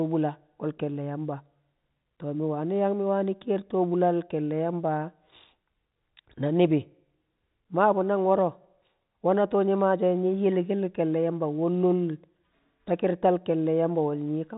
tobula wal kelle yamba to mi wani yang mi wa ni kiyer tobulal kelle yamba a ibi maabu ag woro weh a tu yi maa she yi yeleh kele yamba yi